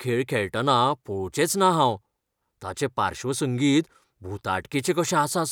खेळ खेळटना पळोवचेंचना हांव. ताचें पार्श्वसंगीत भुताटकेचें कशें आसा